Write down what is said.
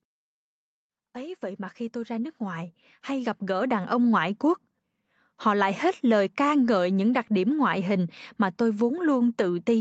ấy vậy mà khi tôi ra nước ngoài hay gặp gỡ đàn ông ngoại quốc họ lại hết lời ca ngợi những đặc điểm ngoại hình mà tôi vốn luôn tự ti